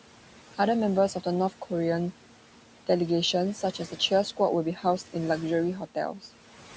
other members of the north Korean delegation such as the cheer squad will be housed in luxury hotels